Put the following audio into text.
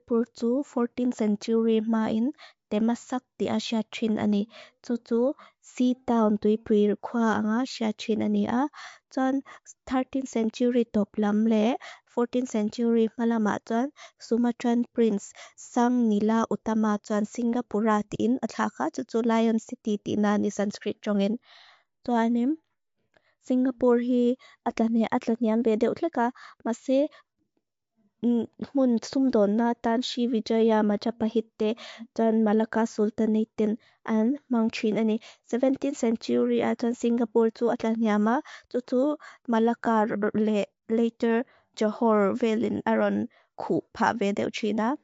tu fourteenth century ma in temasak di asiatrin ani. Tu tu sea town tu i prir kwa ang asiatrin ani a. Tuan thirteenth century toplam le, 14th century mala ma tuan, Sumatran prince sang nila utama tuan Singapura din, adhaka tu tu Lion City din na ni Sanskrit jongin. Tuanim, Singapore hi atlat ni atlat niang beda utlaka, masi mun tundon na tan si Vijaya Majapahitte tan Malaka Sultanatin an mang China ni. Seventeenth century tuan Singapura tu atlat niang ma, tu tu Malaka later Johor Velen Arun ku pa beda utrina.